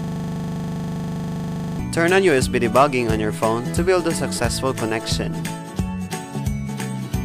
Turn on USB debugging on your phone to build a successful connection.